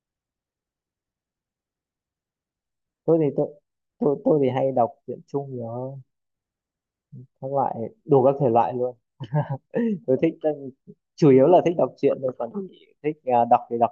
Tôi thì tôi tôi tôi thì hay đọc truyện chung nhiều hơn. các loại đủ các thể loại luôn tôi thích ờ, chủ yếu là thích đọc truyện thôi còn thích à, đọc thì đọc